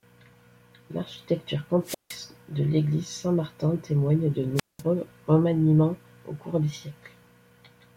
L'architecture complexe de l'église Saint-Martin témoigne de nombreux remaniements au cours des siècles.